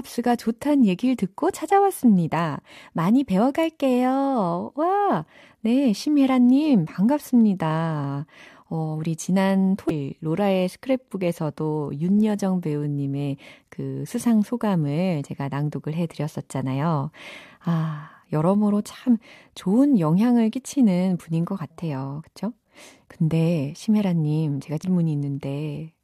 팝스가 좋다는 얘기를 듣고 찾아왔습니다. 많이 배워갈게요. 와, 네, 심혜라님 반갑습니다. 어, 우리 지난 토요일 로라의 스크랩북에서도 윤여정 배우님의 그 수상 소감을 제가 낭독을 해드렸었잖아요. 아, 여러모로 참 좋은 영향을 끼치는 분인 것 같아요. 그쵸? 근데 심혜라님, 제가 질문이 있는데,